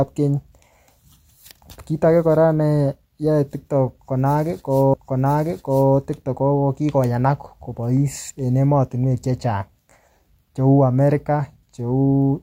ap keny. Kit age kora neyae tiktok konaak, ko tiktok ko kikoyanak kobois en emotunwek chechang cheu America, che